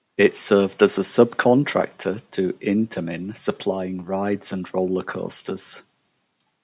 It served as a subcontractor to Intamin supplying rides and roller coasters.